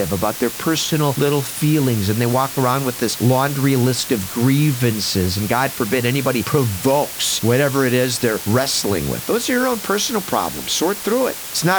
about their personal little feelings, and they walk around with this laundry list of grievances, and God forbid anybody provokes whatever it is they're wrestling with. Those are your own personal problems. Sort through it. It's not